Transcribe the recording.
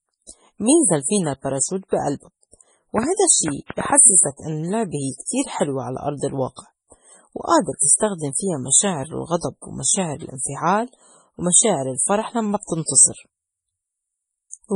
بينزل فينا ال parachute بي ألبا وهيدا الشّي بي حسّسك إنّو اللّعبة هيّ كتير حلوة على أرض الواقع وآدر تستخدم فيا مشاعر الغضب، ومشاعر الانفعال، ومشاعر الفرح لمّا بتنتصر،